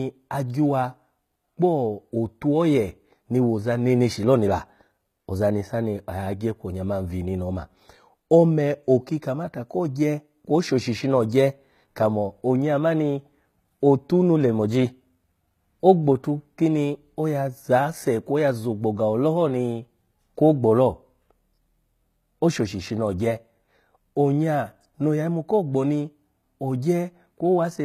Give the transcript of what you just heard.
ni agyuwa kpo otu oye ni woza neneshi lo ni la, oza ni sa ni agye kwo oza man vini no oma, ome oki kamata ko ogye kwo oshoshi kogye kamo onya mani otu nu lemoji? Ogbotu kini oya za ase kwo oya zo ogboga ole ho ni kwo oya ze lo? Oshoshi shino ogye, onya no oya yimu ko gbo ni ogye kwo owase